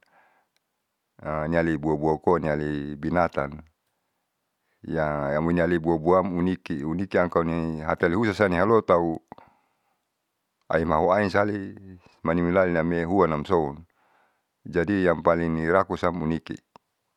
niali buah buah koa niali binatan ya yamoiniale buah buaam uniki uniki ankoine hataliusasanialohutau aemau aensaleh manimilae name'e huwanamson jadi yang paling ni rakusam uniki.